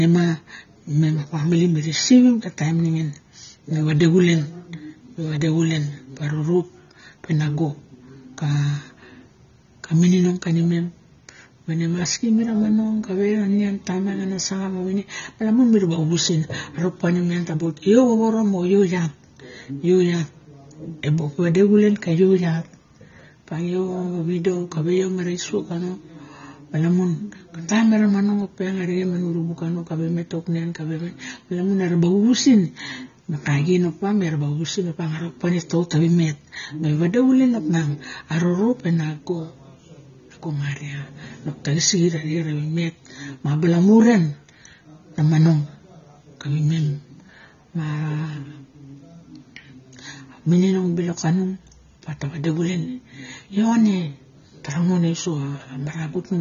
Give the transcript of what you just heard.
Nema ime pamili mu risiwis ka taim ingin me wade xulen me wade xulen a rop pe nago ka ka mininong kani mem maski mina maneng kave man taim moxa saxa ma waine ma lamun mira ba wuwusin arauk paine miang taba ot io buk pade xulen mo io iat e buk pade xulen opiang io wido kawe io ma raisuok kana lamun tai era manong opiang arixem rubuk kana kave met ta uk nian lamun era ba wuwusin ma kaien opa auk paine sa ot tawernet ona roiop pe nago maria lok taxisixit arixe tawi met na manong kawimem ma mininong silok kanung opa ta wade xulen ione?